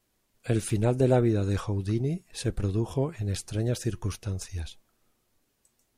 El final de la vida de Houdini se produjo en extrañas circunstancias.